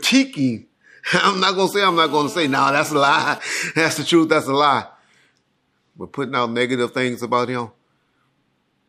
critiquing I'm not going to say I'm not going to say, no, that's a lie. That's the truth. That's a lie. But putting out negative things about him,